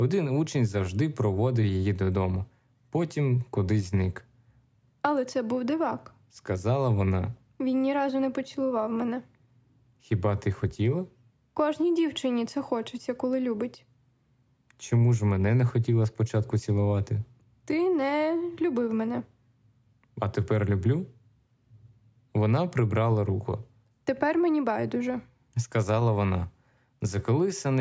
Один учень завжди проводив її додому, потім кудись зник. Але це був дивак, сказала вона. Він ні разу не поцілував мене. Хіба ти хотіла? Кожній дівчині це хочеться, коли любить. Чому ж мене не хотіла спочатку цілувати? Ти не любив мене. А тепер люблю? Вона прибрала руку. Тепер мені байдуже, сказала вона. Заколисаний,